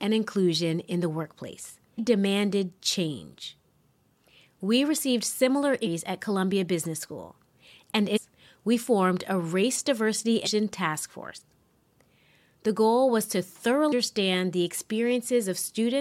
and inclusion in the workplace. demanded change. We received similar inquiries at Columbia Business School. And in we formed a Race Diversity Inclusion Task Force. The goal was to thoroughly understand the experiences of students,